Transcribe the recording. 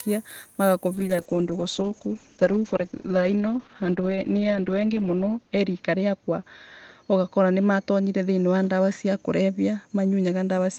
thaino ni andu engi muno e rika riakwa ugakora nimatonyire thiini wa dawa sia kulevya manyunyaga dawa